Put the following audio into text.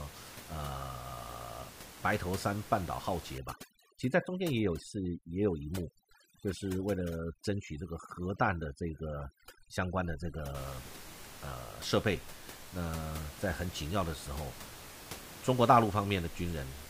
《呃白头山半岛浩劫》吧，其实，在中间也有是也有一幕，就是为了争取这个核弹的这个相关的这个呃设备。那在很紧要的时候，中国大陆方面的军人